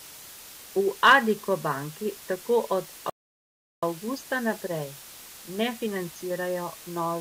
V Addiko banki tako od avgusta naprej ne financirajo